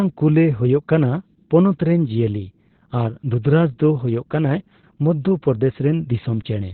ᱠᱩᱞ ᱮ ᱦᱳᱭᱳᱜ ᱠᱟᱱᱟ ᱯᱚᱱᱚᱛ ᱨᱮᱱ ᱡᱤᱭᱟᱹᱞᱤ ᱟᱨ ᱫᱩᱫᱷᱨᱟᱡᱽ ᱫᱚ ᱦᱳᱭᱳᱜ ᱠᱟᱱᱟᱭ ᱢᱚᱫᱽᱫᱷᱚᱯᱨᱚᱫᱮᱥ ᱨᱮᱱ ᱫᱤᱥᱚᱢ ᱪᱮᱸᱬᱮ